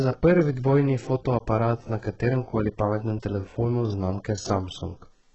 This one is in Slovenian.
za prvi dvojni fotoaparat na katerem koli pametnem telefonu znamke Samsung.